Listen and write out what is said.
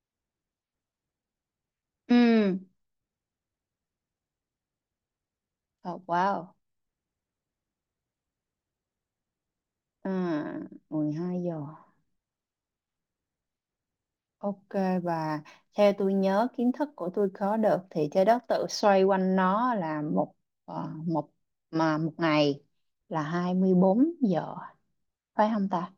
ừ. Oh, wow. À, Ừ, mười hai giờ. Ok bà, theo tôi nhớ kiến thức của tôi có được thì trái đất tự xoay quanh nó là một ờ, một mà một ngày là 24 giờ phải không ta?